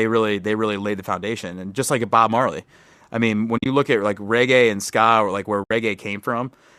really they really laid the foundation. And just like Bob Marley. I mean, when you look at like reggae and ska or like where reggae came from,